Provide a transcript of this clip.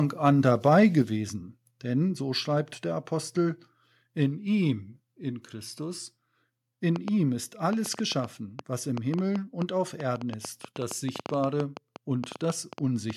an dabei gewesen, denn, so schreibt der Apostel, in ihm, in Christus, in ihm ist alles geschaffen, was im Himmel und auf Erden ist, das Sichtbare und das